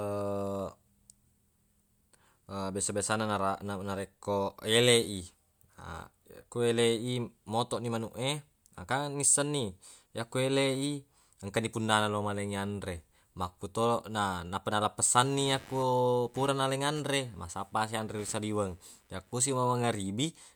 abiasa-biasanna nara- narekko ele i ko ele i motoq ni manuq e na kan nissenni yakko ele i engka ni punnana lo malengngi anre makkuto na nappa nalleppessanni yakko pura naleng anre massappa si anre ri saliweng yakkosiro mageribi